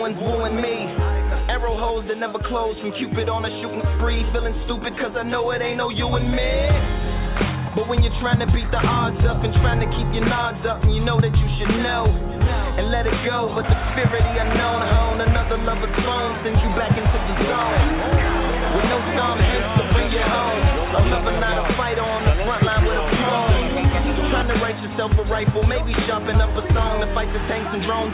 ruins ruin me. Arrow holes that never close from Cupid on a shooting spree. Feeling stupid cause I know it ain't no you and me. But when you're trying to beat the odds up and trying to keep your nods up, and you know that you should know and let it go. But the fear of the unknown hone another lover's phone sends you back into the zone. a rifle, maybe sharpen up a song to fight the tanks and drones